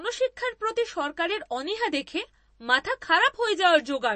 জনশিক্ষার প্রতি সরকারের অনীহা দেখে মাথা খারাপ হয়ে যাওয়ার যোগাড়!